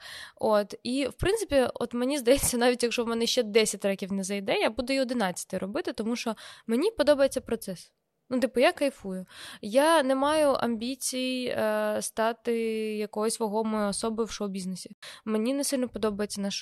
От, І в принципі, от мені здається, навіть якщо в мене ще 10 треків не зайде, я буду й 11 робити, тому що мені подобається процес. Ну, типу, я кайфую. Я не маю амбіцій е, стати якоюсь вагомою особою в шоу-бізнесі. Мені не сильно подобається наш